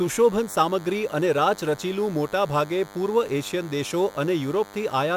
સુશોભન સામગ્રી અને રાચરચીલું મોટાભાગે પૂર્વ એશિયન દેશો અને યુરોપથી આયાત